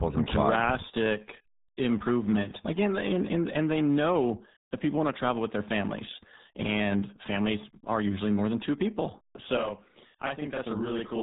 and drastic quads. improvement. Again, and, and, and they know that people want to travel with their families and families are usually more than two people. So I think that's a really cool